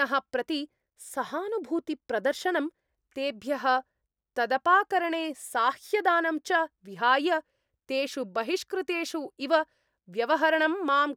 प्रति सहानुभूतिप्रदर्शनम्, तेभ्यः तदपाकरणे साह्यदानम् च विहाय, तेषु बहिष्कृतेषु इव व्यवहरणं माम्